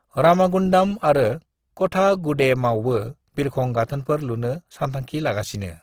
रामागुन्डाम आरो कठागुडेमावबो बिरखं गाथोनफोर लुनो सानथांखि लागासिनो।